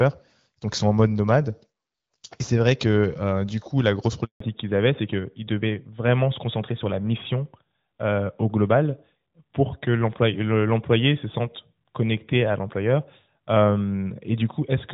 donc ils sont en mode nomade. Et c'est vrai que du coup, la grosse problématique qu'ils avaient, c'est qu'ils devaient vraiment se concentrer sur la mission au global pour que l'employé se sente connecté à l'employeur. et du coup, est-ce